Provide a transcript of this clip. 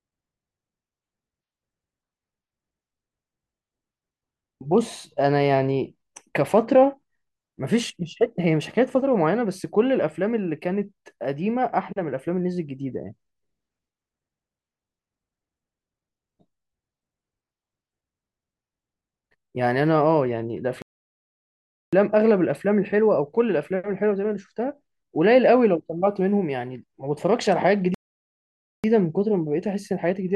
بص انا يعني كفترة مفيش مش حت... هي مش حكاية فترة معينة بس كل الافلام اللي كانت قديمة احلى من الافلام اللي نزلت جديدة يعني يعني انا اه يعني الافلام اغلب الافلام الحلوة او كل الافلام الحلوة زي ما انا شفتها قليل قوي لو طلعت منهم يعني ما بتفرجش على حاجات جديدة من كتر ما بقيت احس ان الحاجات الجديدة